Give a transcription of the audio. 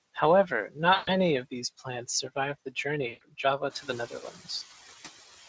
However, not many of these plants survived the journey from Java to the Netherlands.